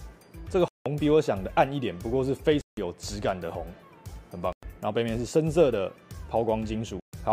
这个红比我想的暗一点，不过是非有质感的红，很棒。然后背面是深色的抛光金属。